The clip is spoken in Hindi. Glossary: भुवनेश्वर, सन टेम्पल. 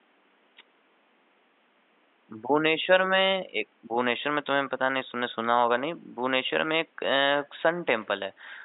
भुवनेश्वर में एक भुवनेश्वर में तुम्हें पता नहीं सुनने सुना होगा नहीं भुवनेश्वर में एक अ, सन टेम्पल है